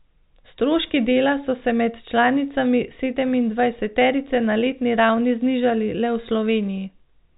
Stroški dela so se med članicami sedemindvajseterice na letni ravni znižali le v Sloveniji.